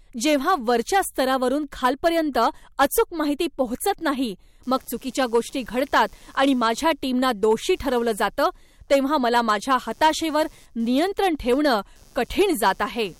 जेव्हा वरच्या स्तरावरून खालपर्यन्त अचूक माहिती पोहोचत नाही, मग चुकीच्या गोष्टी घडतात आणि माझ्या टीमना दोषी ठरवलं जातं, तेव्हा मला माझ्या हताशेवर नियंत्रण ठेवणं कठीण जात आहे.